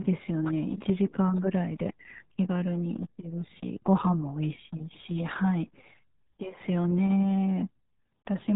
ですよね。1時間ぐらいで気軽に行けるし、ご飯も美味しいし、はい、ですよね。私